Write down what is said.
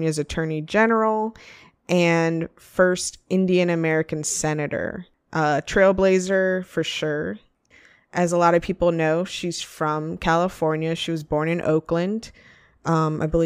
attorney general, and first Indian American senator. Uh, trailblazer for sure. As a lot of people know, she's from California. She was born in Oakland. Um, I believe